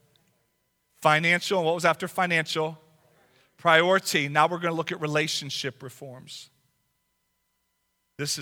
Financial. And what was after financial? Priority. Now we're going to look at relationship reforms. This